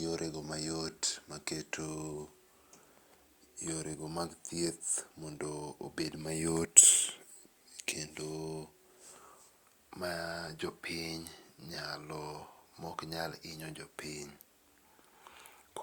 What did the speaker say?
yore go ma yot ma keto yore go mag thieth obed ma yot kendo ma jo piny nyalo ok nyal inyo jopiny.